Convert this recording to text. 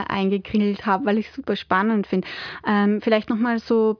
eingegrillt habe, weil ich es super spannend finde. Ähm, vielleicht nochmal so